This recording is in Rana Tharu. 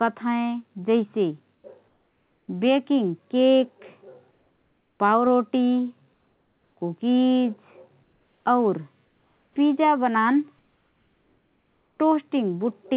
हएँ । जैसे: बेकिङ केक, पाउरोटी, कुकीज और पिजा बनान, टोष्टिङ बुट्टी,